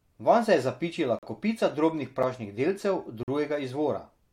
Vanj se je zapičila kopica drobnih prašnih delcev drugega izvora.